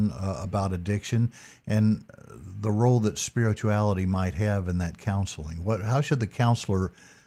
uh, about addiction and the role that spirituality might have in that counseling. What, how should the counselor